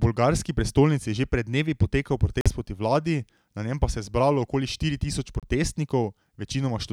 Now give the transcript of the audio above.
bolgarski prestolnici je že pred dnevi potekal protest proti vladi, na njem pa se je zbralo okoli štiri tisoč protestnikov, večinoma